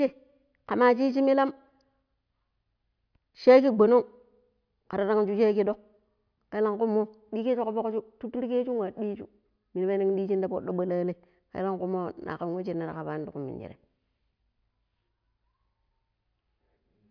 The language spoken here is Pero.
kama shiji milam shaaji gbonon kararan su shaagee dok kaelanku moi dishiju ka fokju turturgeju nwa deeju minu penan diijin ta poddo balalai kaelanku mo na kam wa shinar kabanim ti kuumingirem.